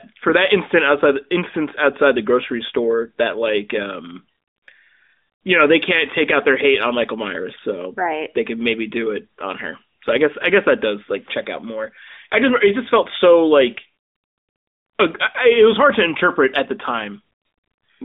for that instant outside the instance outside the grocery store that like um, you know, they can't take out their hate on Michael Myers, so right. they can maybe do it on her. So I guess I guess that does like check out more. I just it just felt so like it was hard to interpret at the time.